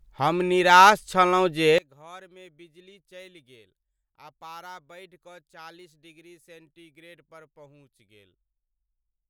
हम निराश छलहुँ जे घरमे बिजली चलि गेल आ पारा बढ़ि कऽ चालिस डिग्री सेन्टीग्रेडपर पहुँचि गेल।